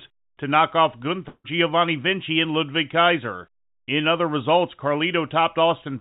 to knock off Gunther, Giovanni Vinci, and Ludwig Kaiser. In other results, Carlito topped Austin